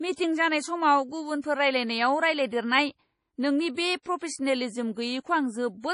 meeting जानाय समाव गुबुनफोर रायलायनायाव रायलायदेरनाय, नोंनि बे प्रफेशनेलिज्म गैयैखौ आं जोबोद